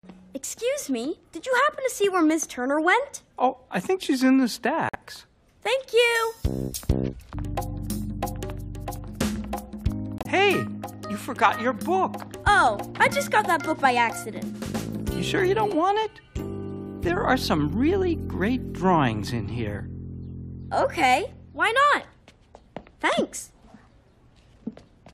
Excuse me, did you happen to see where Miss Turner went? Oh, I think she's in the stacks. Thank you. Hey, you forgot your book. Oh, I just got that book by accident. You sure you don't want it? There are some really great drawings in here. Okay, why not? Thanks.